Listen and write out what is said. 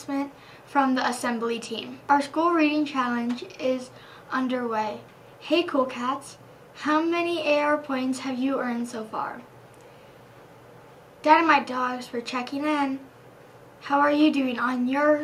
from the assembly team. Our school reading challenge is underway. Hey Cool Cats, how many AR points have you earned so far? Dad and my dogs were checking in. How are you doing on your